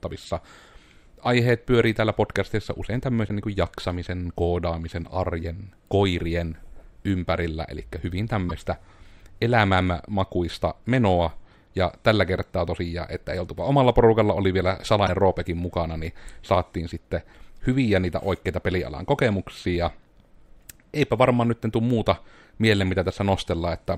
katsottavissa aiheet pyörii täällä podcastissa usein tämmöisen niin jaksamisen, koodaamisen, arjen, koirien ympärillä, eli hyvin tämmöistä makuista menoa, ja tällä kertaa tosiaan, että ei oltu omalla porukalla, oli vielä salainen Roopekin mukana, niin saattiin sitten hyviä niitä oikeita pelialan kokemuksia. Eipä varmaan nyt tule muuta mieleen, mitä tässä nostella, että